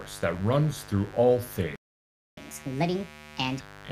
that runs through all things, living and